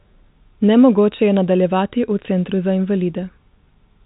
Nemogoče je nadaljevati v centru za invalide.